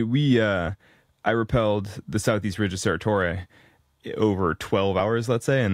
we uh I rappelled the southeast ridge of Torre over 12 hours, let's say, and